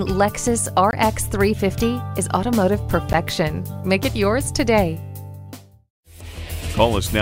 Lexus RX 350 is automotive perfection. Make it yours today. Call us now